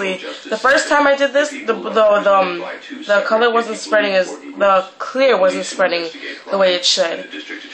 The first time I did this, the the the, um, the color wasn't spreading as the clear wasn't spreading the way it should,